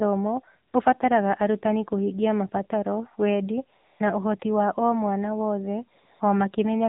gĩthomo ũbataraga arutani kũhingia mabataro, wendi, na ũhoti wa mwana o wothe, o makĩmenyaga